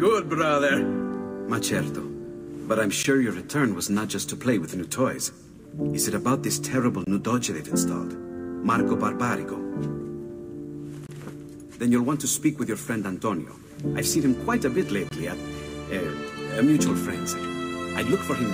good, brother. Ma certo. But I'm sure your return was not just to play with new toys. Is it about this terrible new Doge they've installed? Marco Barbarigo. Then you'll want to speak with your friend Antonio. I've seen him quite a bit lately at uh, a mutual friend's. I look for him